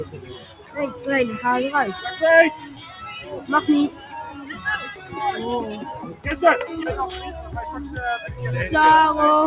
Nee, trainer, ga eruit. Mag niet. Oh.